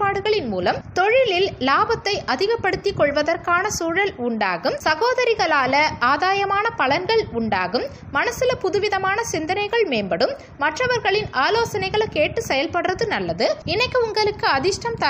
செயல்பாடுகளின் மூலம் தொழிலில் லாபத்தை அதிகப்படுத்திக் கொள்வதற்கான சூழல் உண்டாகும் சகோதரிகளால ஆதாயமான பலன்கள் உண்டாகும் மனசுல புதுவிதமான சிந்தனைகள் மேம்படும் மற்றவர்களின் ஆலோசனைகளை கேட்டு செயல்படுறது நல்லது இன்னைக்கு உங்களுக்கு அதிர்ஷ்டம்